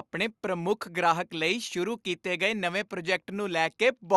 ਆਪਣੇ ਪ੍ਰਮੁੱਖ ਗ੍ਰਾਹਕ ਲਈ ਸ਼ੁਰੂ ਕੀਤੇ ਗਏ ਨਵੇਂ ਪ੍ਰੋਜੈਕਟ ਨੂੰ ਲੈ ਕੇ